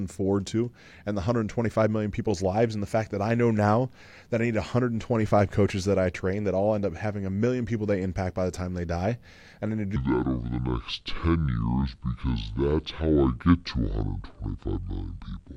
forward to, and the 125 million people's lives, and the fact that I know now that I need 125 coaches that I train that all end up having a million people they impact by the time they die. And I need to do that over the next 10 years because that's how I get to 125 million people